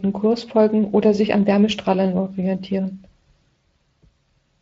Kurs folgen oder sich an Wärmestrahlern orientieren.